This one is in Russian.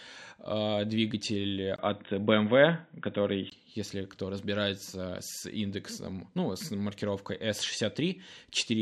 а, двигатель от BMW, который, если кто разбирается с индексом, ну, с маркировкой S63,